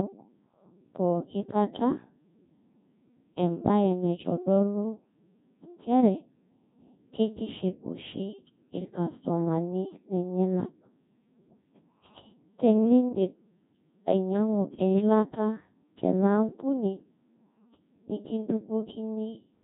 pooki kata embae naitodolu nchere kitiship oshi irkastomani lenyenak enidip ainyangu eilata nikintukokini